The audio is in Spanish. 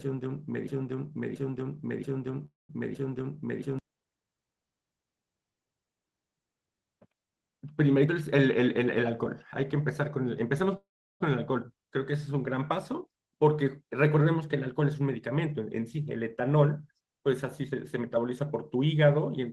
Primerito el, el, el- el- el alcohol. Hay que empezar con el, empecemos con el alcohol. Creo que ese es un gran paso porque recordemos que el alcohol es un medicamento en, en sí. El etanol, pues así se, se metaboliza por tu hígado y